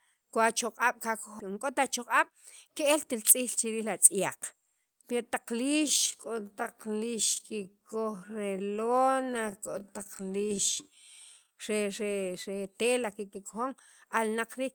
k'o achoq'ab' kakojon nik'ot achoq'ab' ke'lt tz'iil chirij li atz'yaq pe li liix k'o taq liix kikoj re lona re k'o taq liix re re tela kikojon alnaq riij